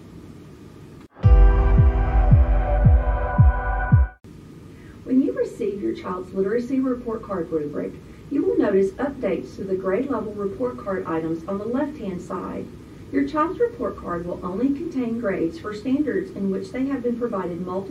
When you receive your child's literacy report card rubric, you will notice updates to the grade level report card items on the left-hand side. Your child's report card will only contain grades for standards in which they have been provided multiple